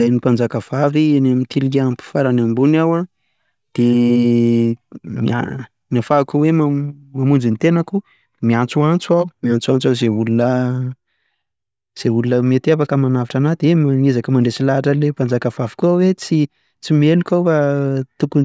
mpanjakavavy eny amin'ny tilikambo farany ambony aho an, dia ny ahafahako hoe mamonjy ny tenako, miantsoantso aho miantsoantso an'izay olona, izay olona mety hoe afaka manavitra an'ahy, dia mihezaka mandresy lahatra an'ilay mpanjakavavy koa aho hoe tsy meloka aho fa tokony